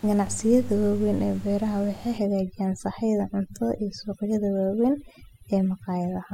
Ganacsiyada waaweyn ee beeraha waxay xaqiijiyaan sahayda cuntada ee suuqyada waaweyn iyo makhaayadaha.